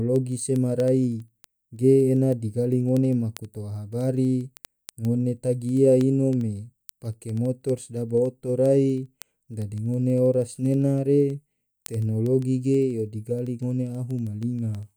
teknologi sema rai ge ena digali ngone maku to habari, ngone tagi ia ino me pake motor sodaba oto rai, dadi ngone oras nena re teknologi ge yo digali ngone ahu malinga.